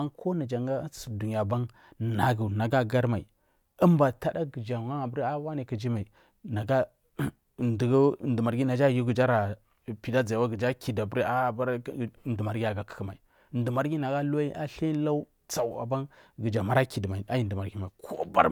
ko najan ga suri dunya ban nagu nagarimai tada kuja gan aburi wani ahah mai, dugu ndur marghi kuja alapida aziyawa aburi kida aburi hah marghi anyi aga kukumai ndur marghi nagu wai chau aburi ja amai ara kidumai, kobarni